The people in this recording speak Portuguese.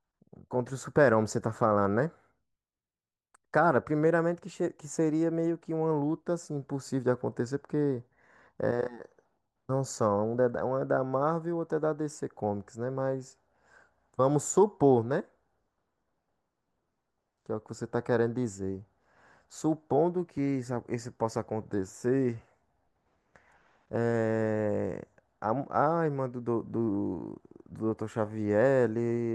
Contra o Super-Homem, você tá falando, né? Cara, primeiramente que, che- que seria meio que uma luta, assim, impossível de acontecer, porque é, não são. Um é da, um é da Marvel, outro é da DC Comics, né? Mas vamos supor, né? Que é o que você tá querendo dizer. Supondo que isso, isso possa acontecer, É, a, a irmã do, do, do, do Dr. Xavier, ele,